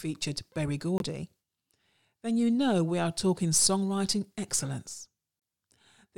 featured Berry Gordy, then you know we are talking songwriting excellence.